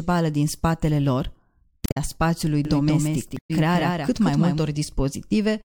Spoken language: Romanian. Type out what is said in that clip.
din spatele lor, spațiului domestic crearea cât mai multor dispozitive